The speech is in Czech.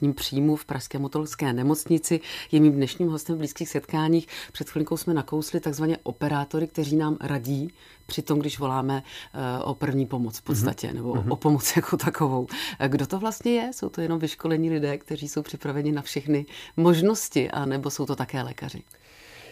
příjmu v Pražské motolské nemocnici, je mým dnešním hostem v blízkých setkáních. Před chvilkou jsme nakousli takzvaně operátory, kteří nám radí při tom, když voláme eh, o první pomoc v podstatě, mm-hmm. nebo mm-hmm. o mhm. pomoc jako takovou. Eh, kdo to vlastně je? Jsou to jenom vyškolení lidé, kteří jsou připraveni na všechny možnosti, a nebo jsou to také lékaři?